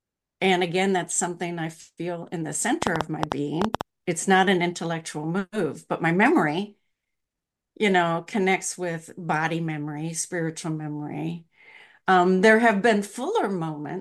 and again, that's something I feel in the center of my being. It's not an intellectual move, but my memory, you know, connects with body memory, spiritual memory. Um, there have been fuller moments